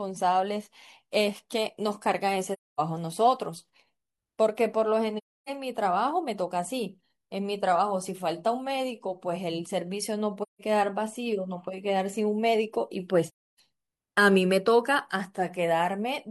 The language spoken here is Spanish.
responsables? Es que nos cargan ese trabajo nosotros. Porque por lo general en mi trabajo me toca así. En mi trabajo, si falta un médico, pues el servicio no quedar vacío, no puede quedar sin un médico y pues a mí me toca hasta quedarme